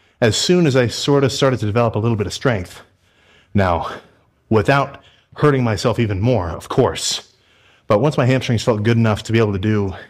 as soon as I sort of started to develop a little bit of strength, now without hurting myself even more, of course. But once my hamstrings felt good enough to be able to do